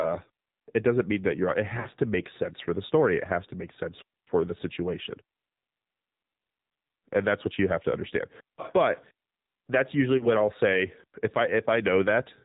it doesn't mean that you're. It has to make sense for the story. It has to make sense for the situation, and that's what you have to understand. But that's usually what I'll say if I if I know that,